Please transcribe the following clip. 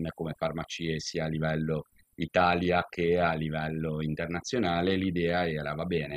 come farmacie sia a livello Italia che a livello internazionale, l'idea era va bene,